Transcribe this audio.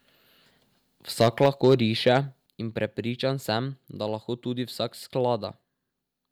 Vsak lahko riše in prepričan sem, da lahko tudi vsak sklada.